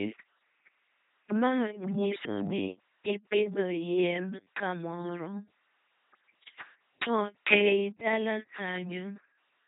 ma nyiso ni ipidho yien kamoro. To eyi dala kanyo